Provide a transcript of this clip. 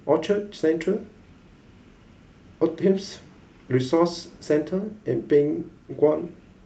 Orchard Central Autisms Resource Centre and Peng Nguan